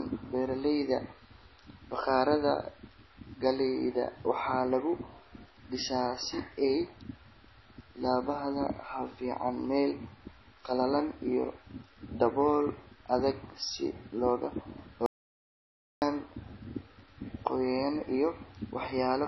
beeralayda. Bakhaarada galeyda waxaa lagu dhisaa si ay u lahaadaan hawo fiican, meel qalalan iyo dabool adag si looga qoyaan, cayayaan iyo waxyeello